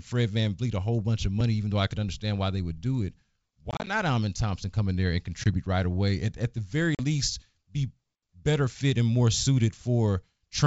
Fred VanVleet a whole bunch of money, even though I could understand why they would do it. Why not Amen Thompson come in there and contribute right away? At, at the very least, be better fit and more suited for